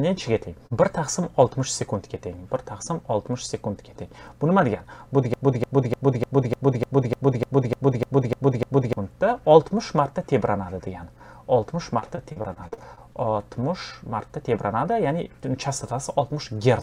nechiga teng bir taqsim 60 sekundga teng bir taqsim 60 sekundga teng bu nima degani bu sekundda 60 marta tebranadi degani 60 marta tebranadi 60 marta tebranadi ya'ni chastotasi 60 gerts